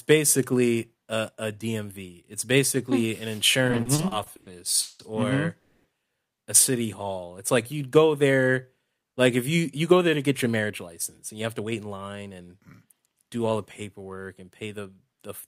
basically a, a, DMV. It's basically hmm. an insurance mm-hmm. office or mm-hmm. a city hall. It's like you'd go there, like if you you go there to get your marriage license, and you have to wait in line and hmm. do all the paperwork and pay the the,